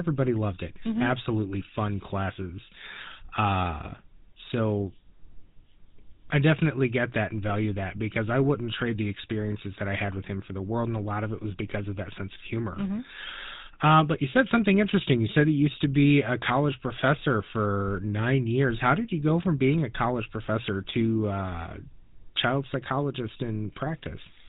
everybody loved it mm-hmm. absolutely fun classes uh so I definitely get that and value that because I wouldn't trade the experiences that I had with him for the world. And a lot of it was because of that sense of humor. Mm-hmm. Uh, but you said something interesting. You said you used to be a college professor for nine years. How did you go from being a college professor to uh, child psychologist in practice?